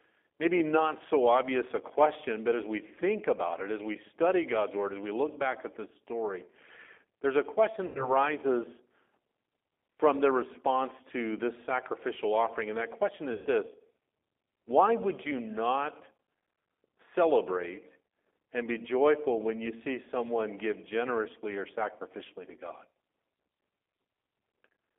maybe not so obvious a question, but as we think about it, as we study God's Word, as we look back at this story, there's a question arises from the response to this sacrificial offering. And that question is this Why would you not celebrate and be joyful when you see someone give generously or sacrificially to God?